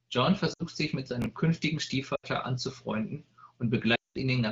John versucht, sich mit seinem künftigen Stiefvater anzufreunden und begleitet ihn den